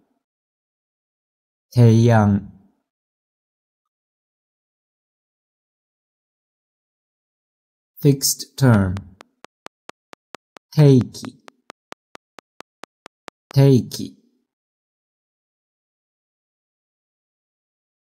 提案 fixed term 定期定期